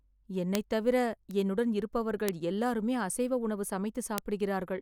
என்னைத் தவிர, என்னுடன் இருப்பவர்கள் எல்லாருமே அசைவ உணவு சமைத்து சாப்பிடுகிறார்கள்...